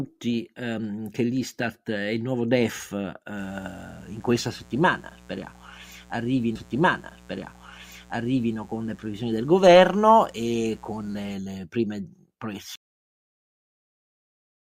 tutti ehm, che l'Istat e il nuovo DEF eh, in questa settimana, speriamo, arrivino con le previsioni del governo e con le, le prime proiezioni